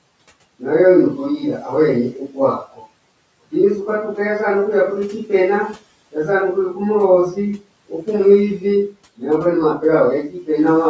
nawia wino kwila awene ukwako utizu katukea zanu kuya kulichipena yazanu kuyu kumulozi uku mwivi nayo kwenu mapela wechi pena